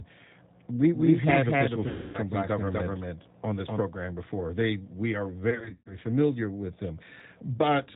we, we've had officials Blacks in government on this program before. They we are very very familiar with them, but